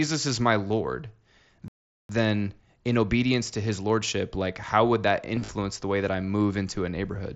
Jesus is my Lord, then in obedience to his lordship, like, how would that influence the way that I move into a neighborhood?